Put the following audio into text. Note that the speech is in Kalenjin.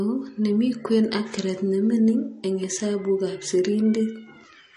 nemi kwen ak keret neming eng hesabukab serindet